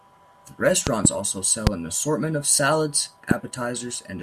The restaurants also sell an assortment of salads, appetizers, and